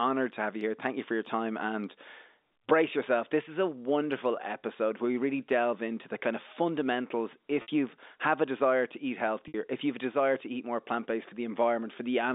honored to have you here. Thank you for your time and brace yourself. This is a wonderful episode where we really delve into the kind of fundamentals. If you have a desire to eat healthier, if you have a desire to eat more plant based for the environment, for the